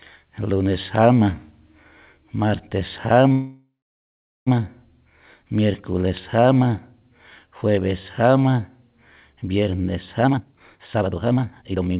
Lunes jama martes jama miercules jama jueves jama viernes jama sabadu jama y domingu